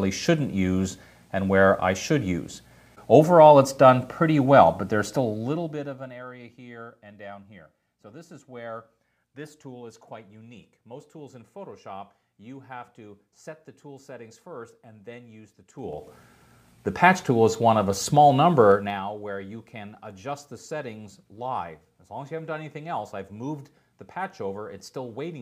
shouldn't use and where I should use. Overall, it's done pretty well, but there's still a little bit of an area here and down here. So this is where this tool is quite unique. Most tools in Photoshop, you have to set the tool settings first and then use the tool. The patch tool is one of a small number now where you can adjust the settings live. As long as you haven't done anything else, I've moved the patch over, it's still waiting